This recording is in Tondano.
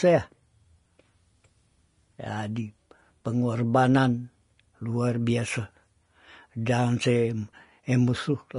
seah yadip pengorbanan luar biasa dan sem emusuh